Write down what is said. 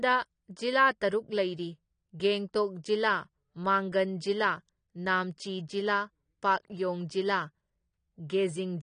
ꯖꯤꯂꯥ ꯇꯔꯨꯛ ꯂꯩꯔꯤ, ꯒꯦꯡꯇꯣꯛ ꯖꯤꯂꯥ, ꯃꯥꯡꯒꯟ ꯖꯤꯂꯥ, ꯅꯥꯝꯆꯤ ꯖꯤꯂꯥ, ꯄꯥꯛꯌꯣꯡ ꯖꯤꯂꯥ, ꯒꯦꯖꯤꯡ